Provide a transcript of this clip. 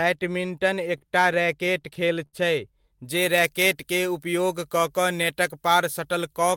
badminton एकटा racket खेल छै, जे रैकेट के उपयोग कऽ कऽ नेटक पार शटलकॉक